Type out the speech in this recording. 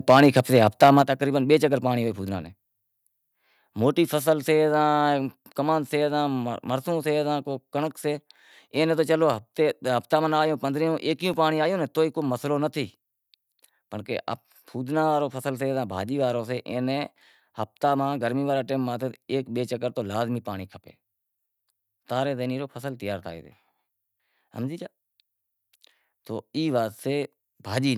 پانڑی کھپے ہفتا ماں تقریبن بئے چکر پانڑی ہوئے اینا، موٹی فصل سے زاں کماند سے، مرسوں سے زاں کنڑنک سے اینا تو ہفتا پندرانہں زاں ایکیہوں پانڑی آیو تو بھی کوئی مسئلو نہ تھی پنڑ پھودناں واڑو فصل سے زاں بھاجی واڑو فصل سے اینے ہفتاں میں گھٹ میں گھٹ گرمی میں بئے چکر لازمی پانڑی ڈینڑ کھپے۔ تاں رے زائے فصل تیار تھائے۔